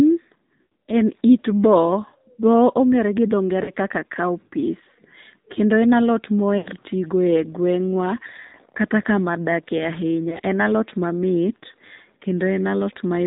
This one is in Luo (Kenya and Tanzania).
it bo. Bo ong'ere gi dho ngere kaka cowpeas, kendo en alot moher tigo e gweng'wa kata kama adake ahinya en alot mamit kendo en alot